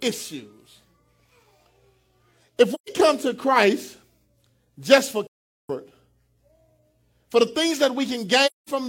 issues. If come to Christ just for comfort, for the things that we can gain from